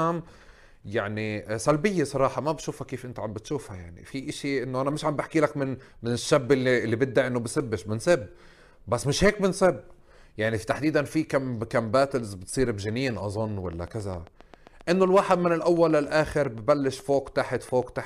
يعني سلبية صراحة ما بشوفها كيف أنت عم بتشوفها يعني في إشي إنه أنا مش عم بحكي لك من من الشاب اللي اللي بدأ إنه بسبش بنسب بس مش هيك بنسب يعني في تحديدا في كم كم باتلز بتصير بجنين أظن ولا كذا انه الواحد من الاول للاخر ببلش فوق تحت فوق تحت